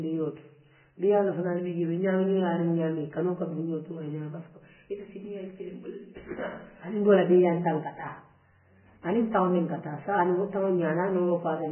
ñonto. Beeyaŋolu fanaŋ be ñaamiñon yaariŋ ñaamiŋ wo le ye i kanoo dundi ñonto wo le ñaama, parisek ite la kiliŋ aniŋbeeyaaŋo taŋ ka taa, aniŋ taŋo miŋ taa aniŋ a nooroo faata